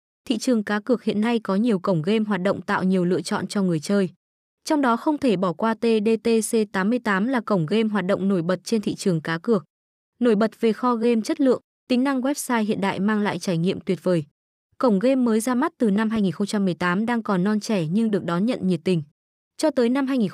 Thị trường cá cược hiện nay có nhiều cổng game hoạt động tạo nhiều lựa chọn cho người chơi. Trong đó không thể bỏ qua TDTC88 là cổng game hoạt động nổi bật trên thị trường cá cược. Nổi bật về kho game chất lượng, tính năng website hiện đại mang lại trải nghiệm tuyệt vời. Cổng game mới ra mắt từ năm 2018 đang còn non trẻ nhưng được đón nhận nhiệt tình. Cho tới năm